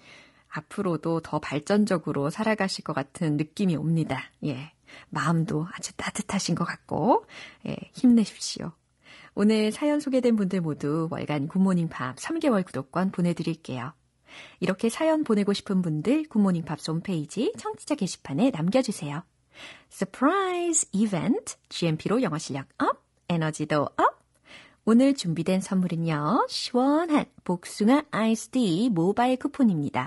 앞으로도 더 발전적으로 살아가실 것 같은 느낌이 옵니다. 예. 마음도 아주 따뜻하신 것 같고, 예, 힘내십시오. 오늘 사연 소개된 분들 모두 월간 굿모닝 밥 3개월 구독권 보내드릴게요. 이렇게 사연 보내고 싶은 분들 굿모닝 밥 홈페이지 청취자 게시판에 남겨주세요. Surprise Event GMP로 영어 실력 업, 에너지도 업. 오늘 준비된 선물은요. 시원한 복숭아 아이스티 모바일 쿠폰입니다.